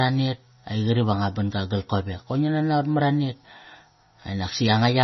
ra net. Ai qari va nga ban-ga gal kovek, koi ngi na naqot mara net. Anaksi anga